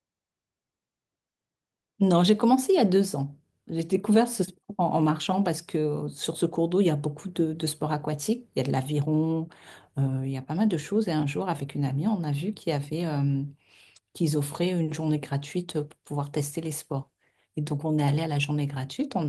Non, j'ai commencé il y a deux ans. J'ai découvert ce sport en, en marchant parce que euh, sur ce cours d'eau, il y a beaucoup de, de sports aquatiques. Il y a de l'aviron, euh, il y a pas mal de choses. Et un jour, avec une amie, on a vu qu'il y avait, euh, qu'ils offraient une journée gratuite pour pouvoir tester les sports. Et donc, on est allé à la journée gratuite, on